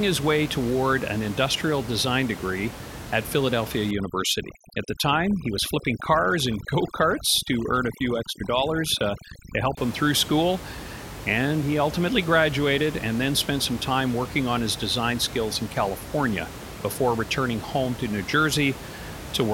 his way toward an industrial design degree at Philadelphia University. At the time, he was flipping cars and go karts to earn a few extra dollars uh, to help him through school. And he ultimately graduated and then spent some time working on his design skills in California before returning home to New Jersey to